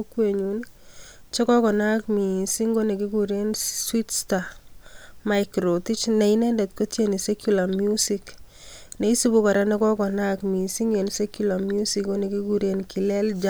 kokwenyun ii che kokonaak mising ko ne kikuren sweetstar Mike Rotich ne inendet kotieni secular music, neisubi kora ne kokonaak mising en secular music ko nekikuren Kilel